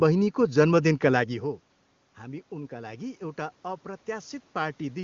बहिनीको जन्मदिनका लागि हो। हामी उनका लागि एउटा अप्रत्याशित पार्टी